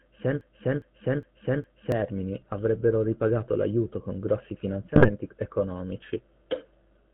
Termini avrebbero ripagato l'aiuto con grossi finanziamenti economici.